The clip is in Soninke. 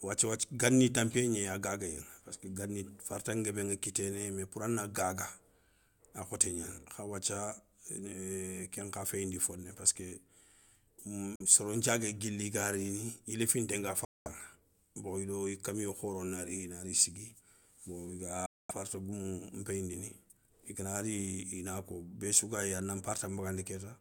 wathia wathia gani tanpiyé gniéyi, a gaguéyé ŋa, paski gani farta nguébé ŋa kiténé mais poura na gaaga, a khoté gnani kha wathia kenkha féyindi foné paskeu, soro nthiagué guili i ga riini i léfinté nga bon i do i camio khoro nari inari sigui. Bon iga farta goumou npéyindini, i gana ri i na ko béssou gayi ana nparta nbagandi kéta.